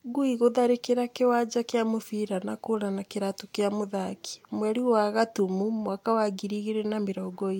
Ngui gutharikira kiwanja kia mubira na kura na kiratu kia muthaki ,mweri wa gatumu mwaka wa ngiri igiri na mirongo